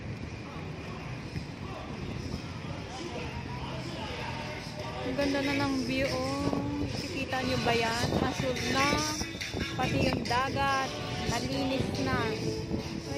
Ang ganda na ng view. Oh. Kikita nyo ba yan? Masul na. Pati yung dagat. Malinis na.